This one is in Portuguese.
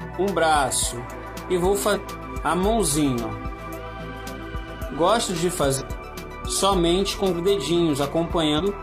um braço e vou fazer a mãozinha. Gosto de fazer somente com dedinhos, acompanhando